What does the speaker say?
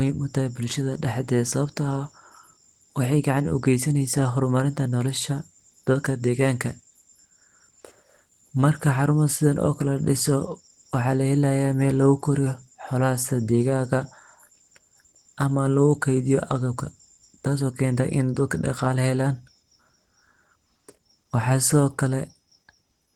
muxiim utaxay bulshada daxdeda, sawabto ah waxay gacan ugeysaneysa xormarinta nolosha dadka deganka, marka xaruma sidhan o kale ladiso, waxa laxelaya mel lagukoriyo xolada sida digaga, ama lagukedhiyo aqabka, taas oo kenta in dad daqala xelan, waxay Sidhokale